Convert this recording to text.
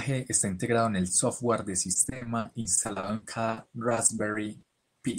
está integrado en el software de sistema instalado en cada Raspberry Pi.